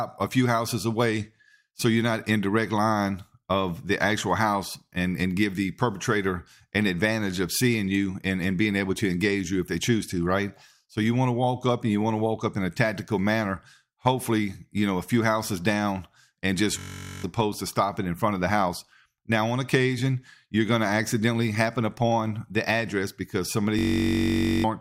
a few houses away so you're not in direct line of the actual house and, and give the perpetrator an advantage of seeing you and, and being able to engage you if they choose to, right? So you want to walk up and you want to walk up in a tactical manner, hopefully, you know, a few houses down and just opposed to stopping in front of the house now, on occasion, you're going to accidentally happen upon the address because some of aren't